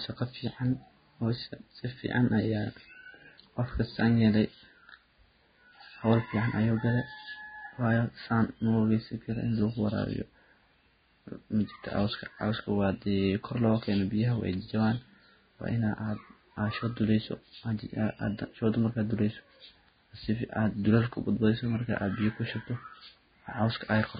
shaqo fican sifican aya qofka san yele, hol fican ayu gale wayo san moye ini sikale lagu warabiyo majirto coska hadi kor logakeno biyaha, way jababayaan wa inad shod duleliso hada shod marka ad duleliso dulelka ad badbadhiso marka ad biyo kushubto ayar coska kor